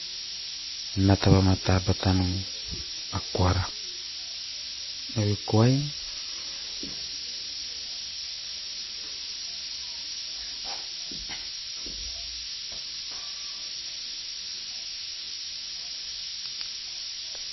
nata vamata batanom a kuara. Eve koai.